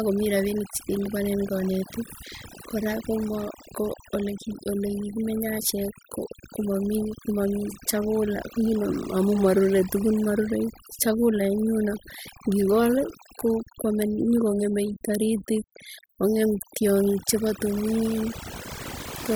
rapinik chekelipanen kanetik. Kora koma ko oleki olekikimenye achek komami, komamii chakula kokimamii kokimom amuu marure tugun. Marurei chakula eng yuno, ngikol ko kwamen nyokong'emei taritik kong'em tiong'ik chepo tumin,